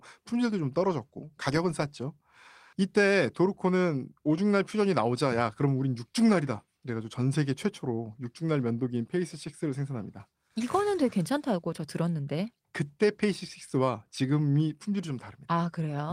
품질도 좀 떨어졌고 가격은 쌌죠. 이때 도르코는 오죽날 퓨전이 나오자 야 그럼 우린 육죽날이다. 그래가지고 전 세계 최초로 육죽날 면도기인 페이스 6를 생산합니다. 이거는 되게 괜찮다고 저 들었는데. 그때 페이스 6와 지금이 품질이 좀 다릅니다. 아 그래요?